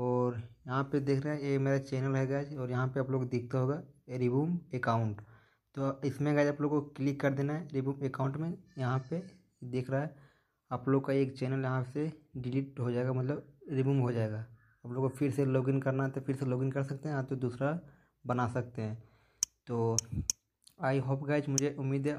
और यहाँ पे देख रहे हैं ये मेरा चैनल है गैज और यहाँ पे आप लोग दिखता होगा रिबूम अकाउंट तो इसमें गैज आप लोग को क्लिक कर देना है रिबूम अकाउंट में यहाँ पे देख रहा है आप लोग का एक चैनल यहाँ से डिलीट हो जाएगा मतलब रिबूम हो जाएगा आप लोग को फिर से लॉगिन करना है तो फिर से लॉगिन कर सकते हैं या तो दूसरा बना सकते हैं तो आई होप गाइज मुझे उम्मीद है